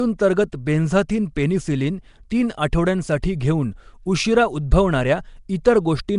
स्नायूंतर्गत benzathine penicillin तीन आठवड्यांसाठी घेऊन, उशिरा उद्भवणाऱ्या इतर गोष्टींवर